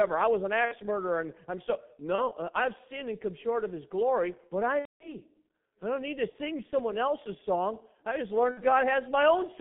I was an axe murderer and I'm so. No, uh, I've sinned and come short of his glory, but I'm me. I don't need to sing someone else's song. I just learned God has my own